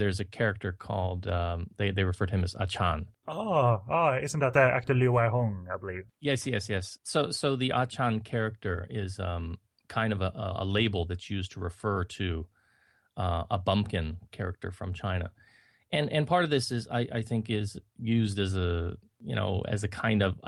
there's a character called um, they they refer to him as Achan. Ah oh, oh, isn't that the actor Liu Hong, I believe? Yes, yes, yes. So so the Achan ah character is um, kind of a, a, label that's used to refer to uh, a bumpkin character from China. And and part of this is I, I think is used as a you know as a kind of